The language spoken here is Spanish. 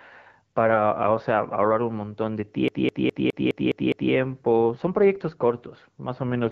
para, a- o sea, ahorrar un montón de tiempo. Son proyectos cortos, más o menos